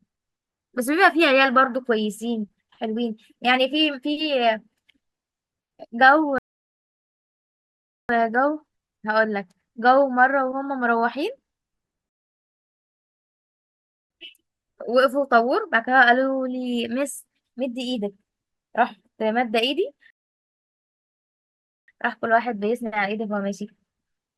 بس بيبقى في عيال برضه كويسين حلوين يعني في في جو جو هقول لك جو مرة وهم مروحين وقفوا طابور بعد كده قالوا لي مس مدي ايدك رحت مادة ايدي راح كل واحد بيسند على ايدي وهو ماشي